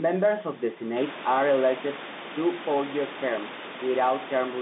Members of the Senate are elected to four-year terms without term